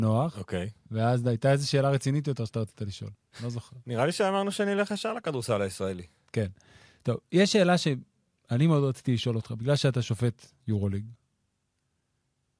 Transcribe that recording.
בנוח. אוקיי. ואז הייתה איזו שאלה רצינית יותר שאתה רצית לשאול. לא זוכר. נראה לי שאמרנו שאני אלך ישר לכדורסל הישראלי. כן. טוב, יש שאלה שאני מאוד רציתי לשאול אותך, בגלל שאתה שופט יורוליג,